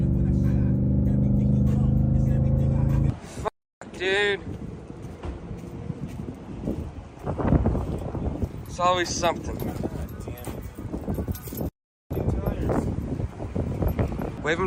Fuck, dude. It's always something. Wave him